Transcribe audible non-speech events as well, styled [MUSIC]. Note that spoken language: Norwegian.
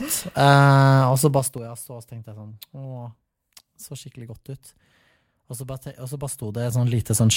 godt. [LAUGHS] Eh, og så bare sto jeg og så, og så tenkte jeg sånn åh så skikkelig godt ut. Og så bare, og så bare sto det et sånn lite sånn